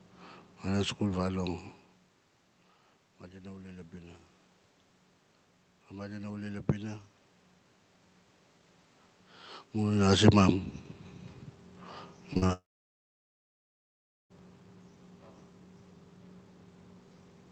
madi skul vanong madina ule la bina madina ule la bina amun nana zimam ma